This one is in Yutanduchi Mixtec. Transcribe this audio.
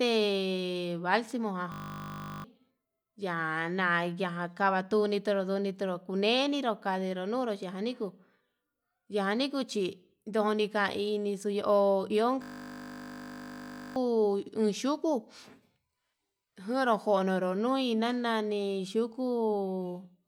aceite balsimo jan ya'a na ya'a kava'a tunitoro tunitoro uneniro kaninro no'o noyaniko yanikuchi ndoni kaini xo'o iho ho ionka unxhuku, njonoro konoro nui na'a nani yuku